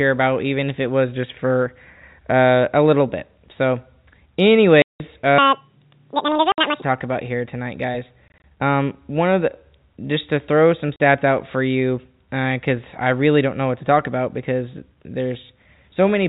cheer about, even if it was just for uh, a little bit. So, anyways, uh, th- I mean, there's really not much to talk about here tonight, guys. Um, one of the just to throw some stats out for you because uh, I really don't know what to talk about because there's so many